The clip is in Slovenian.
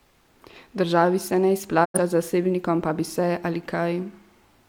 Državi se ne izplača, zasebnikom pa bi se, ali kaj?